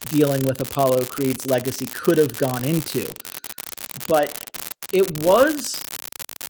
dealing with Apollo Creed's legacy could have gone into. But it was